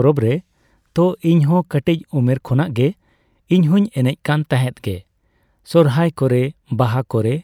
ᱯᱚᱨᱚᱵ ᱨᱮ ᱾ ᱛᱚ ᱤᱧ ᱦᱚᱸ ᱠᱟᱹᱴᱤᱡ ᱩᱢᱮᱨ ᱠᱷᱚᱱᱟᱜ ᱜᱮ, ᱤᱧᱦᱚᱸᱧ ᱮᱱᱮᱡ ᱠᱟᱱ ᱛᱟᱦᱮᱸᱫ ᱜᱮ᱾ ᱥᱚᱨᱦᱟᱭ ᱠᱚᱨᱮ, ᱵᱟᱦᱟ ᱠᱚᱨᱮ,